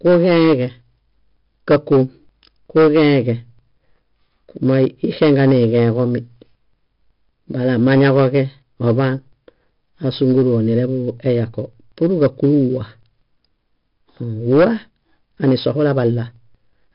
kuġẽeġẽ, kákoom kuġẽeġẽ, moo ixenga niġẽġomi. Bala mañaġoġẽ oḃaan, aa ásunguruo nileḃueyako púr ġákulu wwa. Wwa anisohula balla,